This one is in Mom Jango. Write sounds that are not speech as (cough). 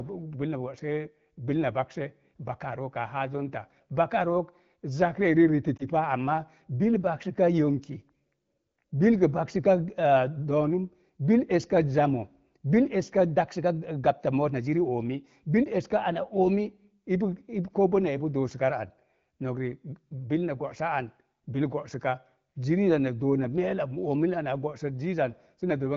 bo bil na bo bil na bosee, bil na bakse. Bakaa rook a haa. (unintelligible) Bakaa rook zak ri'eri rititti pa, amaa bil baksəka, (unintelligible) bil gə baksəka aa, do̱o̱nəm, bil eska, (unintelligible) bil eska daksəka gabta moot na ziri oomi. Bil eska ana oomi, ipu ipu ko boneya ipu doosəka rə an, nok riik, bil na go'sa an, bil go'səka. Ziiza na doo na meel a oomil ana go'sa ziizan, səna bonge,